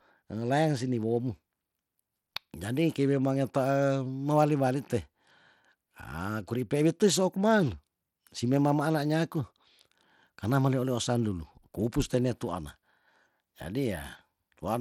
englayang sini womi jadi kei memang etae mewali wali teh ha kuri pe wites se okuman si mema maana nyaku karna melioolisan dulu kuupus tene tuama jadi ya tuana